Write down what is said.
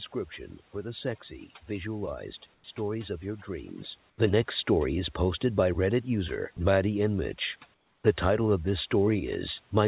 description for the sexy, visualized stories of your dreams. The next story is posted by Reddit user Maddie and Mitch. The title of this story is My